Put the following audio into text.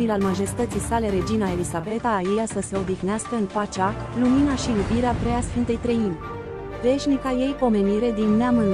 al majestății sale regina Elisabeta a ei să se odihnească în pacea, lumina și iubirea Sfintei treimi. Veșnica ei pomenire din neam în